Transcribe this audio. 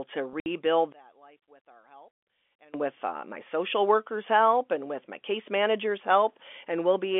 to rebuild that life with our help and with uh, my social worker's help and with my case manager's help, and we'll be